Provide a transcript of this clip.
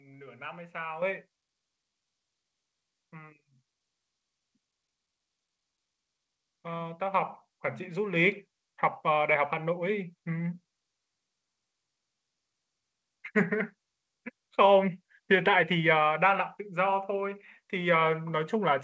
nửa năm hay sao ấy. Ừ, ờ, tao học quản trị du lịch, học ờ, Đại học Hà Nội. Ừ. Không, hiện tại thì ờ, đang làm tự do thôi. Thì ờ, nói chung là